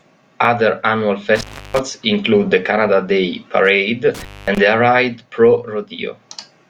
Other annual festivals include the Canada Day Parade the Airdrie Pro Rodeo.